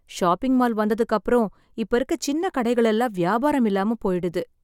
Shopping mall வந்ததுக்கப்புறம் இப்ப இருக்க சின்ன கடைகள் எல்லாம் வியாபாரம் இல்லாம போயிடுது.